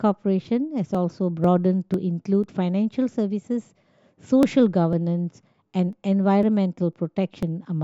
cooperation has also broadened to include financial services social governance and environmental protection